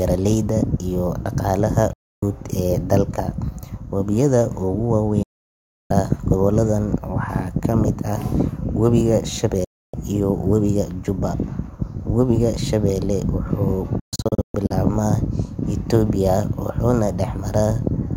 beeraleyda, iyo dhaqaalaha guud ee dalka. Wabiyada ugu waaweyn mara gobolladan waxaa ka mid ah Wabiga Shabeelle iyo Wabiga Jubba. Wabiga Shabeelle wuxuu kasoo bilaabmaa Itoobiya wuxuuna dhex mara